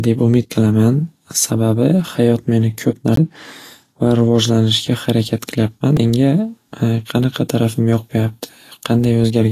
deb umid qilaman sababi hayot meni ko'p va rivojlanishga harakat qilyapman senga qanaqa tarafim yoqmayapti qanday